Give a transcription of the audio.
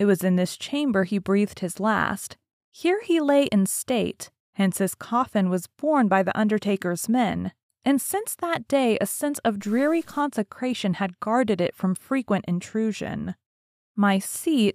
It was in this chamber he breathed his last. Here he lay in state, hence his coffin was borne by the undertaker's men and since that day a sense of dreary consecration had guarded it from frequent intrusion. My seat,